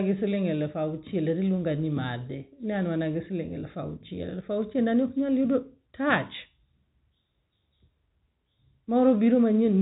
gi siling' elufauchiel, eriluonga ni madhe, ne an mana gi siling' elufauchiel, elufauchienda ni ok nyal yudo tach! Moro obiro manyien